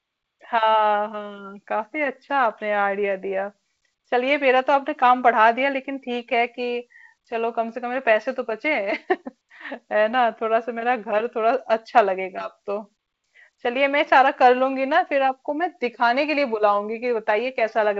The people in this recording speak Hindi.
हाँ हाँ काफी अच्छा आपने आइडिया दिया चलिए मेरा तो आपने काम बढ़ा दिया लेकिन ठीक है कि चलो कम से कम मेरे पैसे तो बचे है ना थोड़ा सा मेरा घर थोड़ा अच्छा लगेगा अब तो चलिए मैं सारा कर लूंगी ना फिर आपको मैं दिखाने के लिए बुलाऊंगी कि बताइए कैसा लग